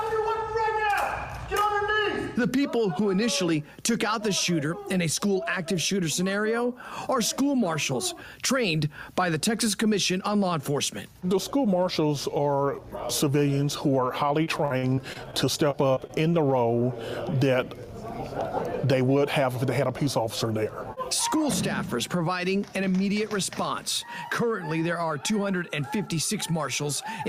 The people who initially took out the shooter in a school active shooter scenario are school marshals trained by the Texas Commission on Law Enforcement. The school marshals are civilians who are highly trained to step up in the role that they would have if they had a peace officer there. School staffers providing an immediate response. Currently, there are 256 marshals